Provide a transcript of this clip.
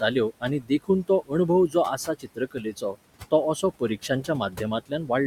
जाताल्यो आनी देखून तो अणभव जो आसा चित्रकलेचो, तो असो परिक्षांच्या माध्यमांतल्यान वाडलो.